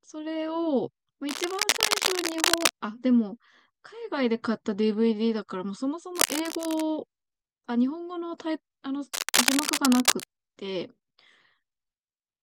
それを、まあ一番最初日本、あ、でも、海外で買った DVD だから、もうそもそも英語、あ、日本語のタイ、あの、字幕がなくって、